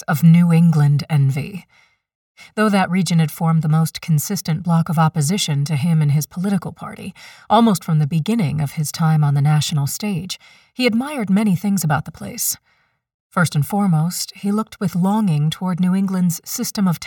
of New England envy. Though that region had formed the most consistent block of opposition to him and his political party, almost from the beginning of his time on the national stage, he admired many things about the place. First and foremost, he looked with longing toward New England's system of